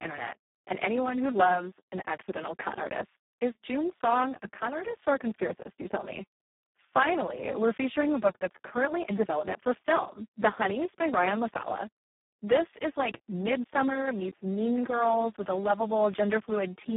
internet and anyone who loves an accidental con artist. Is June Song a con artist or a conspiracist? You tell me. Finally, we're featuring a book that's currently in development for film The Honeys by Ryan LaSala, this is like Midsummer meets Mean Girls with a lovable gender fluid teen